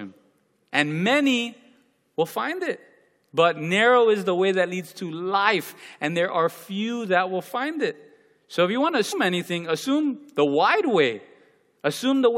and many will find it. But narrow is the way that leads to life, and there are few that will find it. So if you want to assume anything, assume the wide way. Assume the way